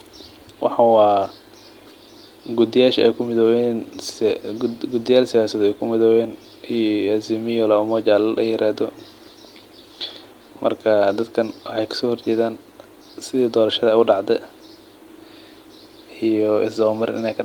waxaan wa gudiyasha ay kumidoben kii Azimio la umoja layirahdo marka dadkan waxay kaso horjedan sidi dorashada ay udacdhe iyo isdawa mar in ay